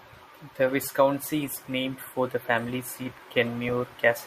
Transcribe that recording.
The Viscountcy is named for the family seat, Kenmure Castle